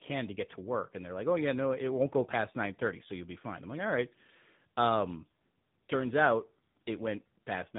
can to get to work," and they're like, "Oh yeah, no, it won't go past 9:30, so you'll be fine." I'm like, "All right." Um, turns out it went past